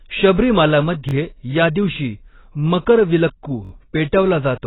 शबरीमालामध्ये या दिवशी मकरविलक्कू पेटवला जातो.